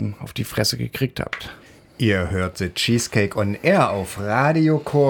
auf die Fresse gekriegt habt. Ihr hört The Cheesecake on Air auf Radio